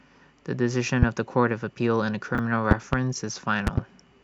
the decision of The Court of appeal in A criminal reference is final